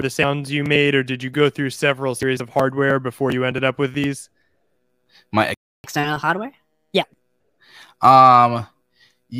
the sounds you made, or did you go through several series of hardware before you ended up with these? My external hardware. Yeah. Um